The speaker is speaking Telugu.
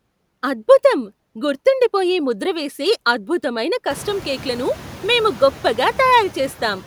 అద్భుతం! గుర్తుండిపోయే ముద్ర వేసే అద్భుతమైన కస్టమ్ కేక్లను మేము గొప్పగా తయారుచేస్తాం.